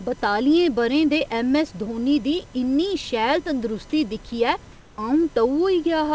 बतालियें ब'रें दे ऐम्म.ऐस्स. धोनी दी इन्नी शैल तंदरुस्ती दिक्खियै अ'ऊं टऊ होई गेआ